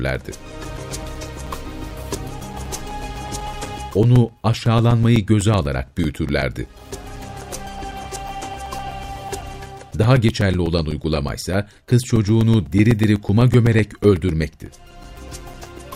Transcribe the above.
Onu aşağılanmayı göze alarak büyütürlerdi. Daha geçerli olan uygulama ise kız çocuğunu diri diri kuma gömerek öldürmekti.